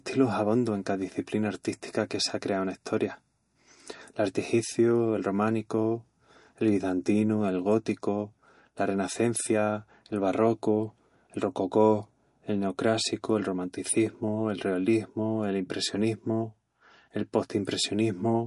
estilus abondu en ca diciplina artística que s'a creau ena estoria: l'arti egiciu, el románicu, el bizantinu, el góticu, la renacencia, el barrocu, el rococó, el neocrássicu, el romanticismu, el realismu, el impressionismu, el postimpressionismu,